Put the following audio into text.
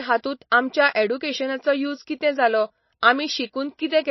हातूंत आमच्या एडुकेशनाचो यूज कितें जालो आमी शिकून कितें